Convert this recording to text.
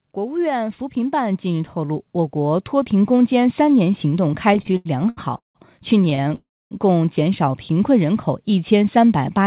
国务院扶贫办近日透露，我国脱贫攻坚三年行动开局良好，去年共减少贫困人口一千三百八